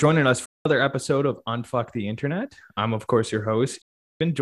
joining us for another episode of Unfuck the Internet. I'm of course your host Maven,